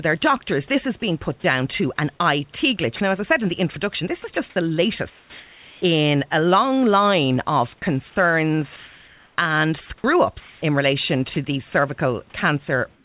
their doctors. This is being put down to an IT glitch. Now, as I said in the introduction, this is just the latest in a long line of concerns and screw ups in relation to the cervical cancer